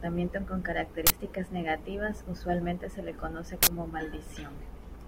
encantamiento con características negativas usualmente se le conoce como maldición.